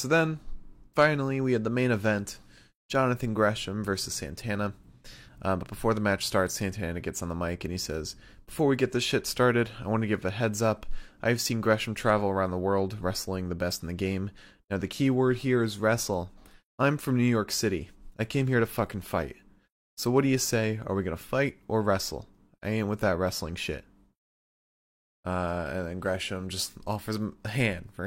So then, finally, we had the main event: Jonathan Gresham versus Santana. Um, but before the match starts, Santana gets on the mic and he says, Before we get this shit started, I want to give a heads up. I've seen Gresham travel around the world, wrestling the best in the game. Now, the key word here is wrestle. I'm from New York City. I came here to fucking fight. So, what do you say? Are we going to fight or wrestle? I ain't with that wrestling shit. Uh, and then Gresham just offers him a hand for